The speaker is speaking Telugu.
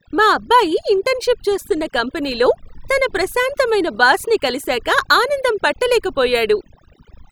మా అబ్బాయి ఇంటర్న్షిప్ చేస్తున్న కంపెనీలో, తన ప్రశాంతమైన బాస్ని కలిసాక ఆనందం పట్టలేక పోయాడు.